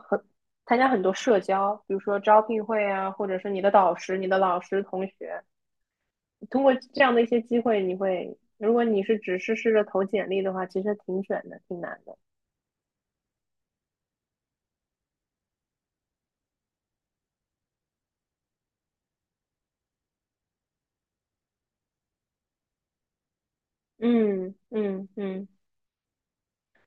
很参加很多社交，比如说招聘会啊，或者是你的导师、你的老师、同学。通过这样的一些机会，你会，如果你是只是试着投简历的话，其实挺卷的，挺难的。嗯嗯嗯，